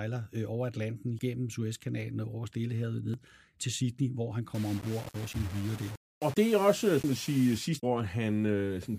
sejler øh, over Atlanten igennem Suezkanalen og over Stillehavet ned til Sydney, hvor han kommer ombord og får sin hyre der. Og det er også, øh, skal man sige, sidste hvor han øh, sådan